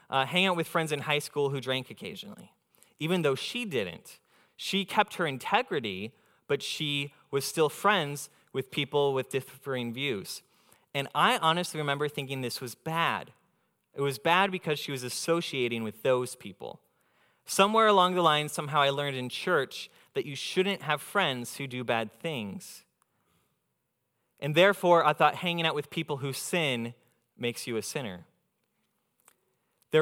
uh, hang out with friends in high school who drank occasionally. Even though she didn't, she kept her integrity, but she was still friends with people with differing views. And I honestly remember thinking this was bad. It was bad because she was associating with those people. Somewhere along the line, somehow I learned in church that you shouldn't have friends who do bad things. And therefore, I thought hanging out with people who sin makes you a sinner. There